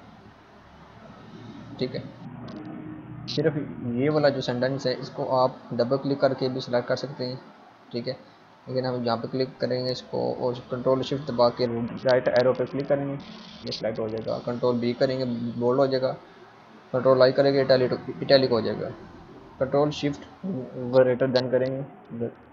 ठीक है सिर्फ ये वाला जो सेंटेंस है इसको आप डबल क्लिक करके भी सिलेक्ट कर सकते हैं ठीक है लेकिन हम यहाँ पे क्लिक करेंगे इसको और कंट्रोल शिफ्ट दबा के राइट एरो पे क्लिक करेंगे ये सिलेक्ट हो जाएगा कंट्रोल बी करेंगे बोल्ड हो जाएगा कंट्रोल आई करेंगे इटैलिक हो जाएगा कंट्रोल शिफ्ट ग्रेटर देन करेंगे इसका